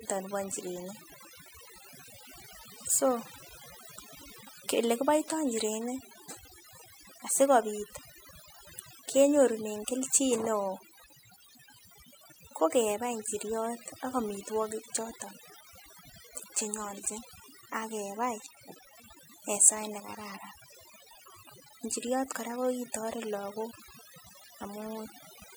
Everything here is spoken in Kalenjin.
bonjirinik so olekipoitoi injirenik asigobiit kenyorunen kelgineo kokebai injiriot ak amitwakik choton chenyolgin agebai en sait negararan njiriot kora kokitoret lakok amun